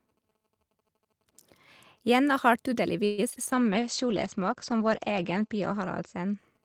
Jenna har tydeligvis samme kjolesmak som vår egen Pia Haraldsen.